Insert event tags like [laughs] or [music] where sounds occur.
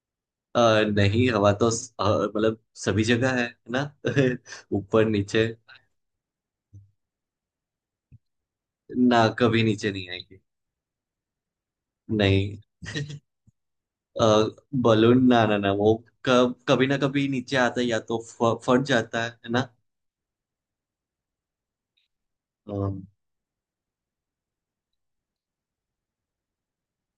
अ, नहीं हवा तो स- अ, मतलब सभी जगह है ना [laughs] ऊपर नीचे ना कभी नीचे नहीं आएगी नहीं बलून ना ना ना वो कब कभी ना कभी नीचे आता है या तो फ- फट जाता है है ना अम,